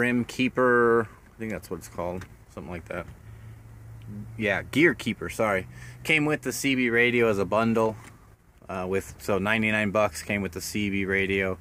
Grim Keeper, I think that's what it's called, something like that. Yeah, Gear Keeper, sorry. Came with the CB radio as a bundle. Uh, with so 99 bucks came with the CB radio